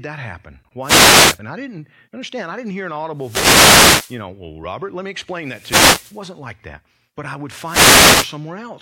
that happen? Why did this happen? I didn't understand. I didn't hear an audible voice, you know, well, Robert, let me explain that to you. It wasn't like that. But I would find the answer somewhere else.